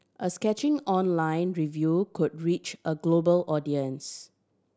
a scathing online review could reach a global audience